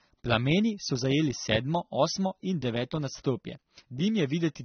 Plameni so zajeli sedmo, osmo in deveto nadstropje, dim je videti